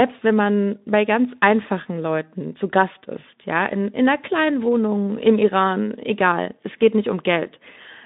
selbst wenn man bei ganz einfachen Leuten zu Gast ist, ja, in, in einer kleinen Wohnung im Iran, egal, es geht nicht um Geld.